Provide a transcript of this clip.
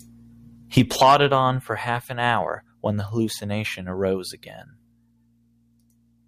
He plodded on for half an hour, when the hallucination arose again.